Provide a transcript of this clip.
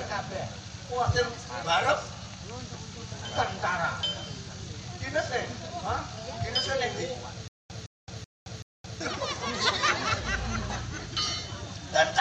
kabeh. Wah, barep tentara. Kene sih, ha? Kene sih ning tentara